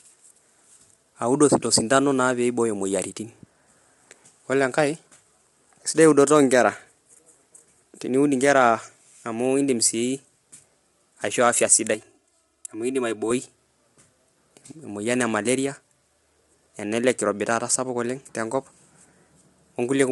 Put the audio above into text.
awud oosindano peeiyie iboyoo imuuyiaritin oree enkae sidai uudoto ohh nkera teniwud inkera amuu idim sii aishoo afya sidai amuu idiim aiboii emueyian ee maleria ele kirobii taata sapuk oleng tenkop ooo nkulie